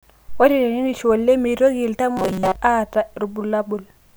Ore tenerishu oleng meitoki iltamoyia aata irbulabol